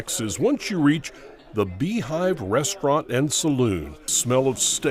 Texas once you reach the Beehive Restaurant and Saloon, smell of steak